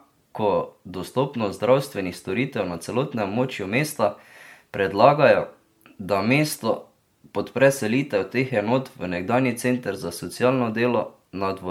enako dostopnost zdravstvenih storitev na celotnem območju mesta, predlagajo, da mesto podpre selitev teh enot v nekdanji Center za socialno delo na